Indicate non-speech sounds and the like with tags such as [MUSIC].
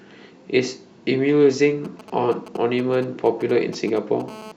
IS Emulsying [UNINTELLIGIBLE] Ointment Popular in Singapore